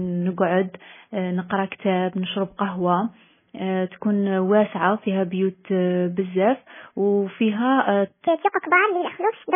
وين نقعد نقرا كتاب، نشرب قهوة. تكون واسعة و فيها بيوت بزاف، وفيها التـ التيق كبار لي يدخلوا ضوء